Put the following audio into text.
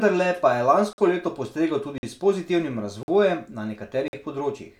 Vendarle pa je lansko leto postreglo tudi s pozitivnim razvojem na nekaterih področjih.